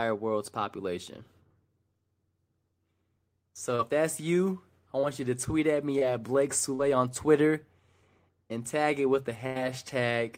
world's population. So if that's you, I want you to tweet at me at Blake Soule on Twitter and tag it with the hashtag